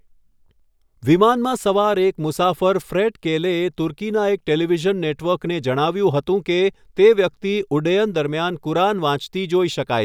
વિમાનમાં સવાર એક મુસાફર ફ્રેટ કેલેએ તુર્કીના એક ટેલિવિઝન નેટવર્કને જણાવ્યું હતું કે તે વ્યક્તિ ઉડ્ડયન દરમિયાન કુરાન વાંચતી જોઈ શકાય